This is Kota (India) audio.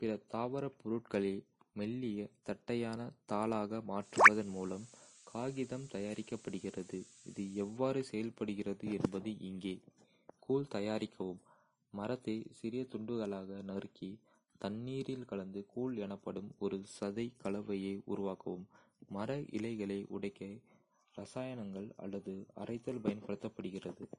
பிற தாவரப் பொருட்களை மெல்லிய, தட்டையான தாளாக மாற்றுவதன் மூலம் காகிதம் தயாரிக்கப்படுகிறது. இது எவ்வாறு செயல்படுகிறது என்பது இங்கே. கூழ் தயாரிக்கவும்: மரத்தை சிறிய துண்டுகளாக நறுக்கி தண்ணீரில் கலந்து கூழ் எனப்படும் ஒரு சதை கலவையை உருவாக்கவும். மர இழைகளை உடைக்க இரசாயனங்கள் அல்லது அரைத்தல் பயன்படுத்தப்படுகிறது.